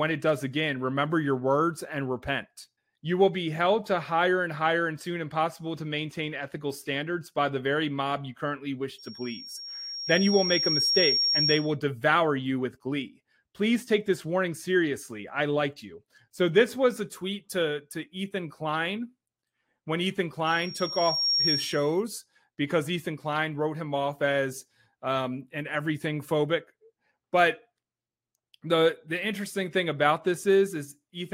when it does again, remember your words and repent. You will be held to higher and higher and soon impossible to maintain ethical standards by the very mob you currently wish to please. Then you will make a mistake and they will devour you with glee. Please take this warning seriously. I liked you. So this was a tweet to to Ethan Klein when Ethan Klein took off his shows because Ethan Klein wrote him off as um, an everything phobic. But the the interesting thing about this is is Ethan